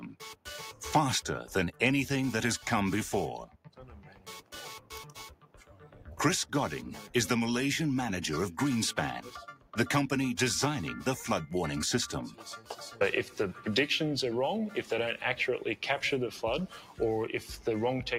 faster than anything that has come before. Chris Godding is the Malaysian manager of Greenspan the company designing the flood warning system. If the predictions are wrong, if they don't accurately capture the flood, or if the wrong